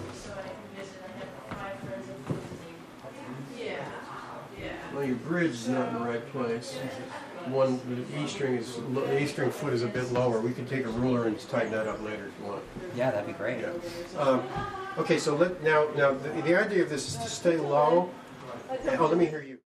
Well, your bridge is not in the right place. One, the E string is, the E string foot is a bit lower. We can take a ruler and tighten that up later if you want. Yeah, that'd be great. Yeah. Um, okay, so let, now, now the, the, idea of this is to stay low. Oh, let me hear you.